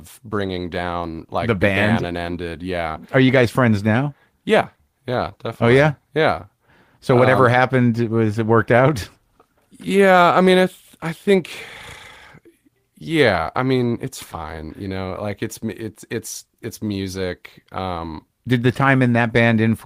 of bringing down like the band and ended. Yeah. Are you guys friends now? Yeah. Yeah. Definitely. Oh, yeah. Yeah. So whatever um, happened was it worked out? Yeah. I mean, I, th- I think, yeah. I mean, it's fine. You know, like it's, it's, it's, it's music. Um, did the time in that band